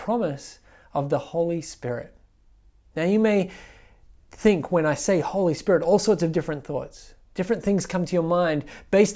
promise of the Holy Spirit. Now, you may think when I say Holy Spirit, all sorts of different thoughts. Different things come to your mind based